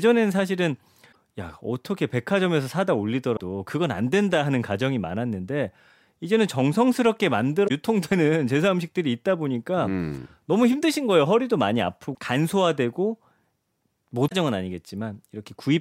예전엔 사실은 야 어떻게 백화점에서 사다 올리더라도 그건 안 된다 하는 가정이 많았는데 이제는 정성스럽게 만들어서 유통되는 제사 음식들이 있다 보니까 음. 너무 힘드신 거예요. 허리도 많이 아프고 간소화되고 모든 가정은 아니겠지만 이렇게